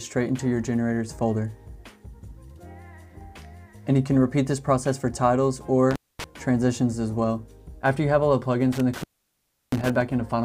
straight into your Generators folder. And you can repeat this process for titles or transitions as well. After you have all the plugins back into Final